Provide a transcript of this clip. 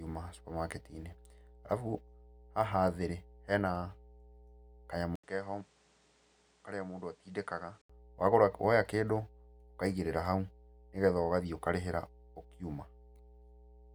akiuma supemarket-inĩ. Alafu haha thĩ-rĩ hena kanyamũ keho karĩa mũndũ atindĩkaga, wagũra, woya kĩndũ, ũkaigĩrĩra hau, nĩgetha ũgathiĩ ũkarĩhĩra ũkiuma.